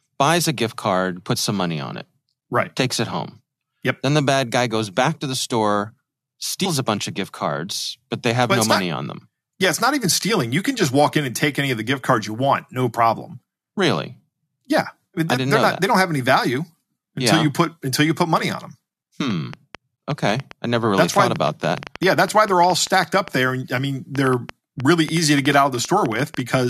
buys a gift card, puts some money on it. Right. Takes it home. Yep. Then the bad guy goes back to the store, steals a bunch of gift cards, but they have but no money not, on them. Yeah, it's not even stealing. You can just walk in and take any of the gift cards you want, no problem. Really? Yeah. I mean, I didn't know not, that. They don't have any value until yeah. you put until you put money on them. Hmm. Okay, I never really that's thought why, about that. Yeah, that's why they're all stacked up there. I mean, they're really easy to get out of the store with because